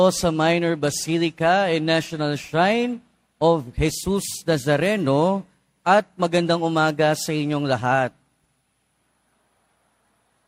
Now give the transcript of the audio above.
sa Minor Basilica and National Shrine of Jesus Nazareno at magandang umaga sa inyong lahat.